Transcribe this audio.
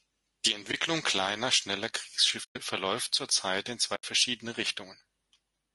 Die Entwicklung kleiner, schneller Kriegsschiffe verläuft zurzeit in zwei verschiedene Richtungen.